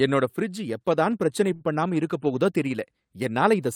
என்னோட ஃபிரிட்ஜ் எப்பதான் பிரச்சனை பண்ணாம இருக்க போகுதோ தெரியல! என்னால இத